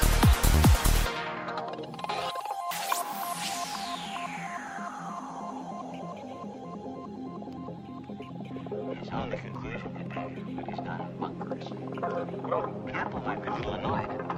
Careful, might be a little